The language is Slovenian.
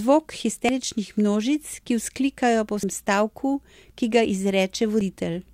Zvok histeričnih množic, ki vzklikajo po stavku, ki ga izreče Voditelj.